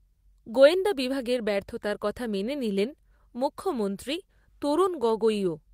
গোয়েন্দা বিভাগের ব্যর্থতার কথা মেনে নিলেন, মুখ্যমন্ত্রী তরুণ গগৈও